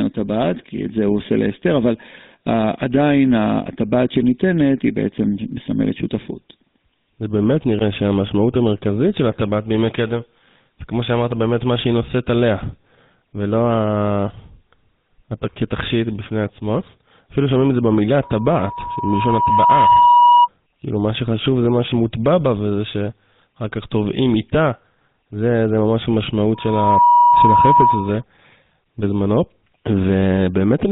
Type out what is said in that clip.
הטבעת, כי את זה הוא עושה לאסתר, אבל uh, עדיין הטבעת שניתנת היא בעצם מסמלת שותפות. זה באמת נראה שהמשמעות המרכזית של הטבעת בימי קדם, זה כמו שאמרת, באמת מה שהיא נושאת עליה, ולא ה... כתכשיט בפני עצמו. אפילו שומעים את זה במילה טבעת, מלשון הטבעה, כאילו, מה שחשוב זה מה שמוטבע בה, וזה שאחר כך תובעים איתה. זה, זה ממש המשמעות של, ה, של החפץ הזה בזמנו. ובאמת אני